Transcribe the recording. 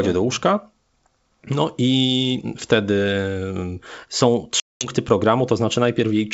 kładzie do łóżka, no i wtedy są trzy punkty programu, to znaczy najpierw jej